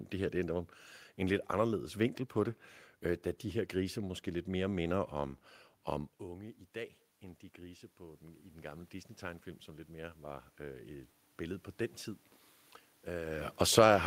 Det her det er en, en lidt anderledes vinkel på det, øh, da de her grise måske lidt mere minder om, om unge i dag, end de grise på den, i den gamle Disney-tegnfilm, som lidt mere var øh, et billede på den tid. Øh, og så har